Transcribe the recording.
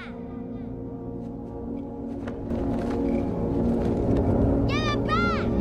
Give it back.